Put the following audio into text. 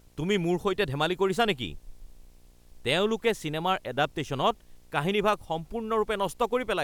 তুমি মোৰ সৈতে ধেমালি কৰিছা নেকি? তেওঁলোকে চিনেমাৰ এডাপটেশ্যনত কাহিনীভাগ সম্পূৰ্ণৰূপে নষ্ট কৰি